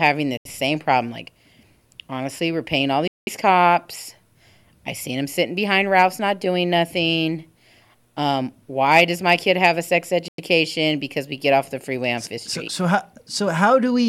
having this same problem? Like, honestly, we're paying all these cops. I seen them sitting behind Ralph's not doing nothing. Um, why does my kid have a sex education? Because we get off the freeway on Fifth Street. So, so how so how do